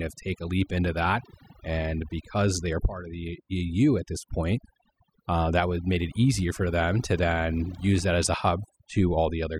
of take a leap into that. And because they are part of the EU at this point, uh, that would made it easier for them to then use that as a hub to all the other